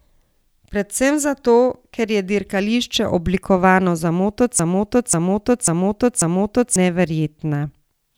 Predvsem zato, ker je dirkališče oblikovano za motocikle neverjetna.